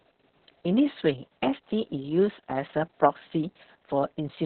in this way S T is used as a proxy for